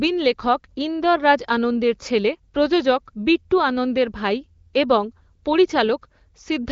লেখক ইন্দর রাজ আনন্দের ছেলে, প্রযোজক বিট্টু আনন্দের ভাই এবং পরিচালক সিদ্ধার্থ